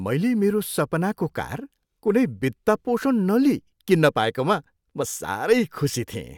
मैले मेरो सपनाको कार कुनै वित्तपोषण नलिइ किन्न पाएकोमा म साह्रै खुसी थिएँ।